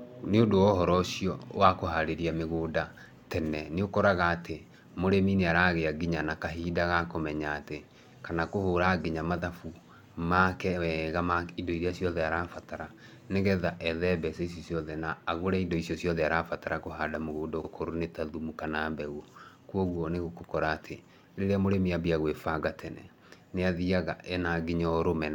nĩ ũndũ wa ũhoro ũcio wa kũharĩria mĩgũnda tene, nĩ ũkoraga atĩ mũrĩmi nĩ aragĩa nginya na kahinda ga kũmenya atĩ, kana kũhũra nginya mathabu make wega ma indo iria arabatara nĩ getha ethe mbeca ici ciothe na agũre indo icio ciothe arabatara kũhanda mũgũnda okorwo nĩ ta thumu kana mbegũ, koguo nĩ ũgũkora atĩ rĩrĩa mũrĩmi anjia gwĩbanga tene, nĩ athaiga ena nginya ũrũme